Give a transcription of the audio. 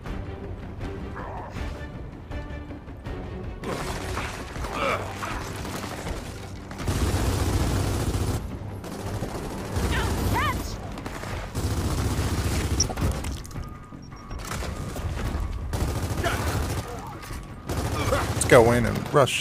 go in and rush